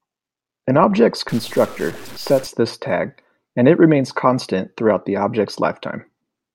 An object's constructor sets this tag, and it remains constant throughout the object's lifetime.